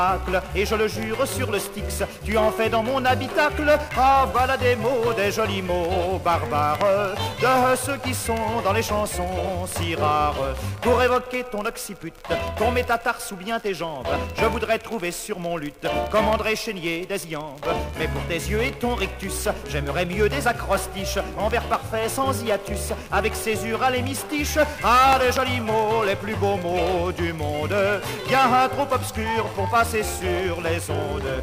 miracles et je le jure sur le Styx, tu en fais dans mon habitacle. Ah, voilà des mots, des jolis mots barbares, de ceux qui sont dans les chansons si rares. Pour évoquer ton occiput, ton métatarse ou bien tes jambes, je voudrais trouver sur mon luth, comme André Chénier des iambes. Mais pour tes yeux et ton rictus, j'aimerais mieux des acrostiches, en vers parfait sans hiatus, avec césure à les mystiches. Ah, les jolis mots, les plus beaux mots du monde, bien trop obscurs pour passer sur les ondes.